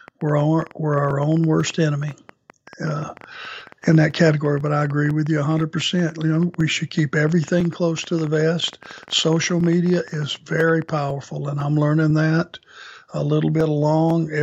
We're our, we're our own worst enemy. Uh, in that category, but I agree with you 100%. You know, we should keep everything close to the vest. Social media is very powerful, and I'm learning that a little bit along